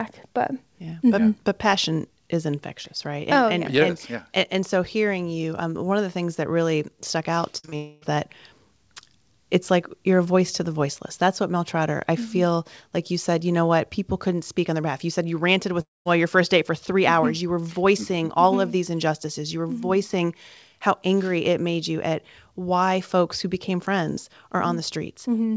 back. But yeah, mm-hmm. but but passion is infectious, right? And, oh, and, yeah. Yes, and, yeah. and, so hearing you, um, one of the things that really stuck out to me that it's like you're a voice to the voiceless. That's what Mel Trotter. I mm-hmm. feel like you said, you know what, people couldn't speak on their behalf. You said you ranted with Noah your first date for three mm-hmm. hours. Mm-hmm. You were voicing mm-hmm. all of mm-hmm. these injustices. You were mm-hmm. voicing how angry it made you at why folks who became friends are on the streets,